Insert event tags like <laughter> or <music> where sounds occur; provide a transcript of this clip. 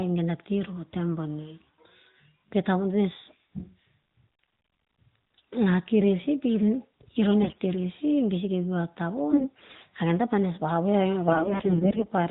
Ahik gen ta ti roh po tem boneh, pi a tavon to nes, lucky rer sih, pir, ir to nes te rer sih. Bi seke veo a tavon, a ken tah pa nes va'eo <unintelligible> va'oe ha re buer ki pah